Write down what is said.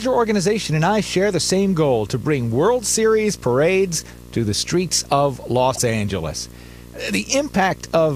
organization and I share the same goal to bring World Series parades to the streets of Los Angeles. The impact of